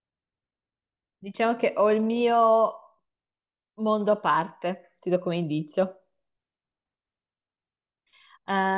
diciamo che ho il mio mondo a parte, ti do come indizio. Eh,